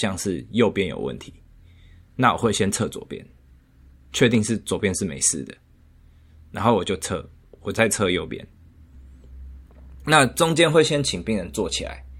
像是右边有问题，那我会先测左边，确定是左边是没事的，然后我就测，我再测右边。那中间会先请病人坐起来，